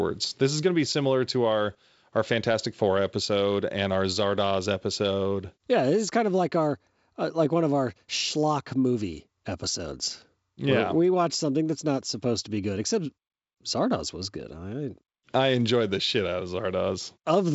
afterwards. This is going to be similar to our our Fantastic Four episode and our Zardoz episode. Yeah, this is kind of like our uh, like one of our schlock movie episodes. Yeah, we watch something that's not supposed to be good, except Zardoz was good. I I enjoyed the shit out of Zardoz. Of